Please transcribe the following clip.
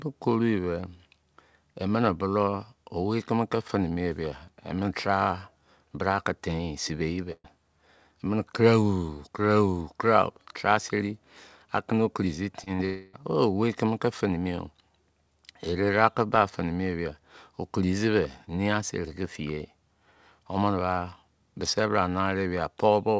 be koru yi be, emini bulou, owei-kini ki fi nimi e bia emini taara bra ki tein yi. Sibeyi be, emini, krau! Krau!! Krau!!! Taara seri aki ni okrizi tein de Oh! Oweikimi ki finimi o. Erearau ki fi ami ye bia, okrizi be, nein a seri ki fiye